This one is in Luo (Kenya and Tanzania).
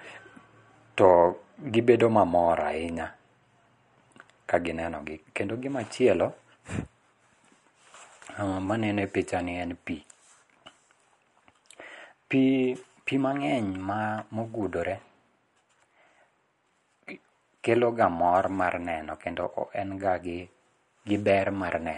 to gibedo mamor ahinya kaginenogi. Kendo gimachielo maneno e pichanie en pi, pi mang'eny ma ogudore keloga mor mar neno kendo en ga gi ber mar neno.